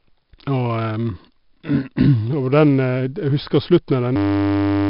og Og den d jeg husker slutten av den,